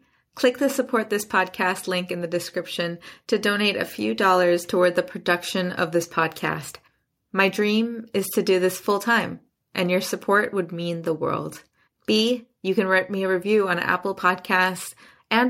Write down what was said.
Click the support this podcast link in the description to donate a few dollars toward the production of this podcast. My dream is to do this full time, and your support would mean the world. B. You can write me a review on Apple Podcasts and